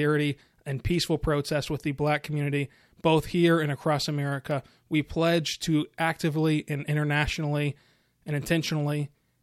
solidarity and peaceful protest with the black community, both here and across America. We pledge to actively and internationally and intentionally